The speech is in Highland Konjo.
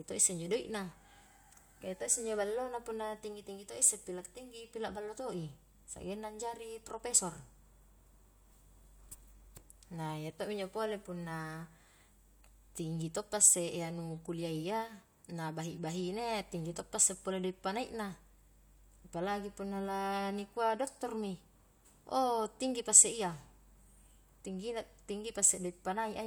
to isse doi' na, iya to isse injo balloa punna tinggi-tinggi to isse pila tinggi pila ballo to i, saggengna anjari profesor, na iya to mi injo pole punna, tinggi toppa isse anu kuliah ya na bahi-bahine, tinggi toppa isse pole doik panaikna, apalagi punna lani kua doktor mi, ou tinggi pa isse iya, tinggina-tinggi pa isse doik panai a